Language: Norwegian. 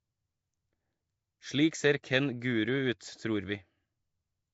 Slik ser Ken Guru ut, tror vi.